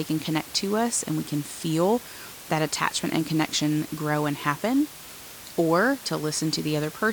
can connect to us and we can feel that attachment and connection grow and happen, or to listen to the other